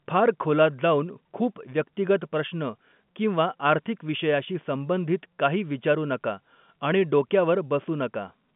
फार खोलात जाऊन खूप व्यक्तिगत प्रश्न किंवा आर्थिक विषयाशी संंबंधित काही विचारू नका आणि डोक्यावर बसू नका.